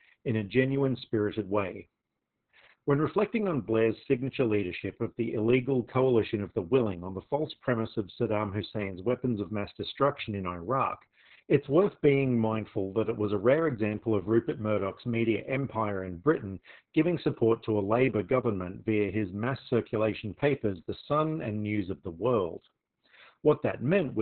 in a genuine, spirited way. When reflecting on Blair's signature leadership of the illegal coalition of the willing on the false premise of Saddam Hussein's weapons of mass destruction in Iraq, it's worth being mindful that it was a rare example of Rupert Murdoch's media empire in Britain giving support to a Labour government via his mass circulation papers, The Sun and News of the World. What that meant